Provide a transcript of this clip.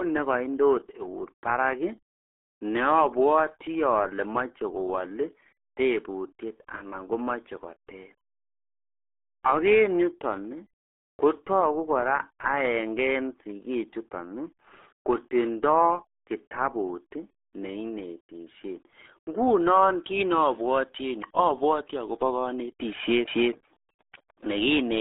negoinde oot euut barak ih neobwoti ole moche kowool iih tebutyeet anan komoche koteeb, ak en yuton iih kotogu kora anege en sigiik chuton iih kotindo kitabuut iih neinetishen, ngunon kiit nobwoti en en yu obwoti agobo konetisyet neginete